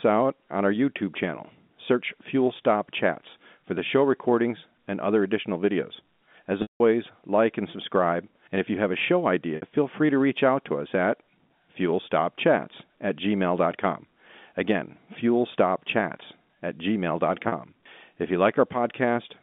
out on our YouTube channel. Search Fuel Stop Chats for the show recordings and other additional videos. As always, like and subscribe. And if you have a show idea, feel free to reach out to us at fuelstopchats at gmail.com. Again, fuelstopchats at gmail.com. If you like our podcast,